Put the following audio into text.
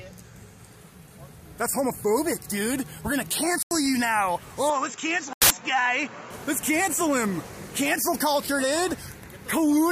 That's homophobic, dude. We're gonna cancel you now. Oh, let's cancel this guy. Let's cancel him. Cancel culture, dude colluding